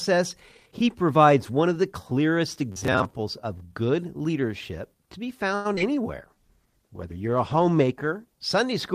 he provides one of the clearest examples of good leadership to be found anywhere. Whether you're a homemaker, Sunday school